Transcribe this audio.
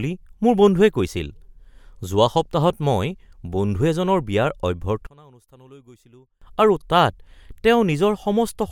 বুলি মোৰ বন্ধুৱে কৈছিল। "যোৱা সপ্তাহত মই বন্ধু এজনৰ বিয়াৰ অভ্যৰ্থনা অনুষ্ঠানলৈ গৈছিলোঁ আৰু তাত তেওঁ নিজৰ সমস্ত